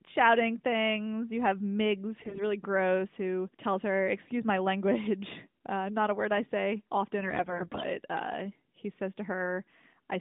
shouting things. You have Miggs, who's really gross, who tells her, Excuse my language. Uh, not a word I say often or ever, but uh, he says to her, "I